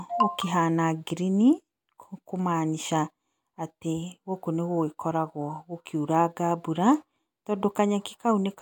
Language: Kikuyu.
ũkĩhana ngirini nĩ kũmaanisha atĩ gũkũ nĩgũgĩkoragwo gũkiuranga mbura tondũ, kanyeki kau nĩ